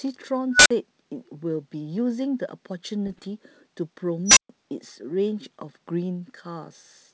Citroen said it will be using the opportunity to promote its range of green cars